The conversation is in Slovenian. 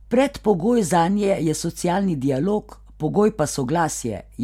Predpogoj zanje je socialni dialog, pogoj pa soglasje,